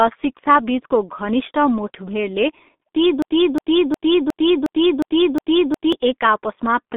शिक्षाबिचको घनिष्ठ मुठभेडले ती एकआपसमा